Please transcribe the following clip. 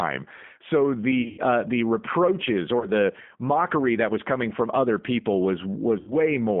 so the uh, the reproaches or the mockery that was coming from other people was was way more